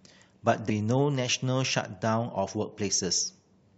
but be no national shutdown of workplaces